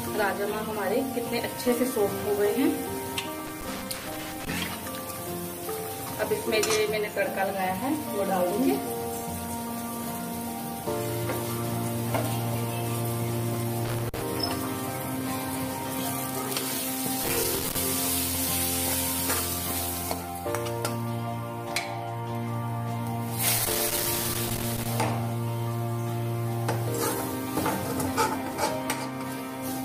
राजमा हमारे कितने अच्छे से सोफ्ट हो गए हैं अब इसमें ये मैंने तड़का लगाया है वो डाल दूंगी